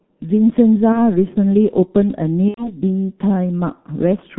Vincenza recently opened a new Bee Tai Mak restaurant